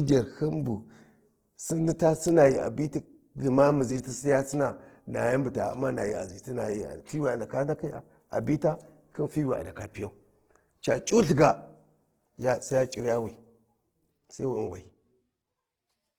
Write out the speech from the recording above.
jarhyun bu sinni ta sina ghi a biti gma muzi tassi ya sina na yan ta umma na ghi a zhiti na yi fi wi a ndaka ndakhiya a bita khinfi wi a ndaka piyu ta c’uti ga sai ya c’iriya wis ai wu um wai.